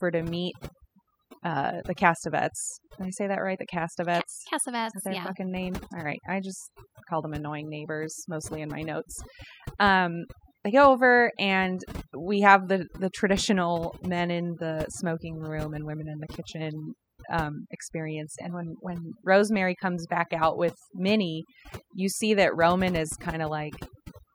to meet uh, the Castevets, did I say that right? The Castevets. Castevets. Is their yeah. fucking name. All right, I just call them annoying neighbors mostly in my notes. Um, they go over and we have the the traditional men in the smoking room and women in the kitchen um, experience. And when when Rosemary comes back out with Minnie, you see that Roman is kind of like